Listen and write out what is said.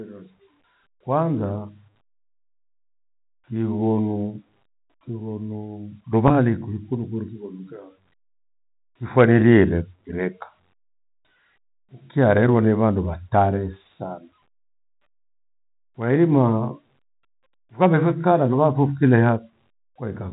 irera chighonu. Kwanza kighonu, kighonu luva halikwi ikunu kunu kighonu ghea kifwalilie ele ereka. Kyarerwa ni vandu watare sana. Kwairima vamevuikaa na luva thuthi kilea, kwaikaa